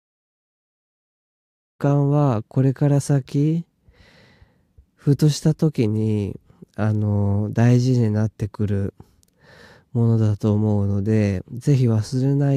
でその瞬間はこれから先ふとした時にあの大事になってくる。ものだと思うので是非忘れな